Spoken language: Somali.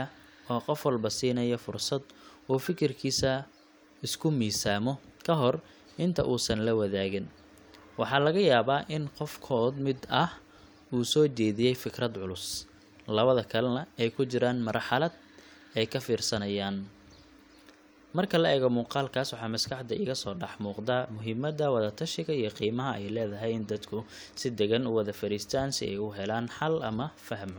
oo qof walba siinaya fursad uu fikirkiisa isku miisaamo ka hor inta uusan la wadaagin. Waxaa laga yaabaa in qofkood mid ah uu soo jeediyay fikrad culus, labada kalena ay ku jiraan marxalad ay ka fiirsanayaan. Marka la eego muuqaalkaas, waxaa maskaxda iga soo dhex muuqda muhiimadda wada tashiga iyo qiimaha ay leedahay in dadku si deggan u wada fariistaan si ay u helaan xal ama faham